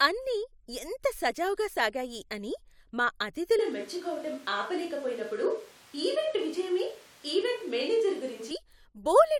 అన్నీ ఎంత సజావుగా సాగాయి అని మా అతిథులు మెచ్చుకోవటం ఆపలేకపోయినప్పుడు ఈవెంట్ విజయమే ఈవెంట్ మేనేజర్ గురించి బోలెడంత